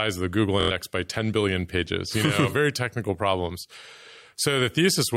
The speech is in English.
of the Google index by 10 billion pages? You know, very technical problems. So the thesis